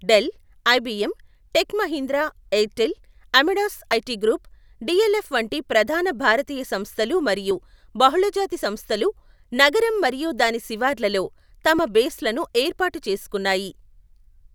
Del, IBM, Tech Mahindra, Airtel, Amadeus IT group, DLF వంటి ప్రధాన భారతీయ సంస్థలు మరియు బహుళజాతి సంస్థలు నగరం మరియు దాని శివార్లలో తమ బేస్లను ఏర్పాటు చేసుకున్నాయి.